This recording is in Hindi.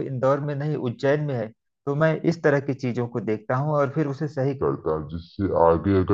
इंदौर में नहीं उज्जैन में है तो मैं इस तरह की चीजों को देखता हूँ और फिर उसे सही करता हूँ जिससे आगे अगर